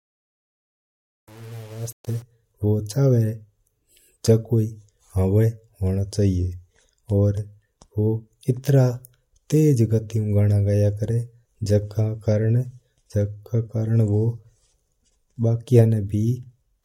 प्रयोग करां है। वो इत्र तेज गाना गाया करां कि बाकीया ना भी